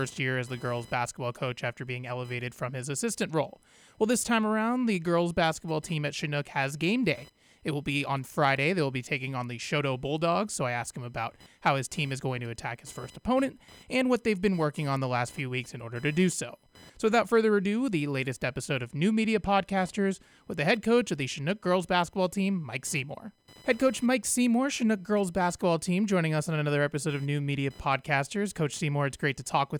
first year as the girls' basketball coach after being elevated from his assistant role. Well, this time around, the girls' basketball team at Chinook has game day. It will be on Friday. They will be taking on the Choteau Bulldogs. So I ask him about how his team is going to attack his first opponent and what they've been working on the last few weeks in order to do so. So without further ado, the latest episode of New Media Podcasters with the head coach of the Chinook girls basketball team, Mike Seymour. Head coach Mike Seymour, Chinook girls basketball team, joining us on another episode of New Media Podcasters. Coach Seymour, it's great to talk with